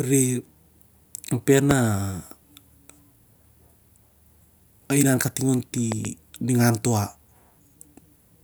areh rehi na areh inan kating on ningan toh ap.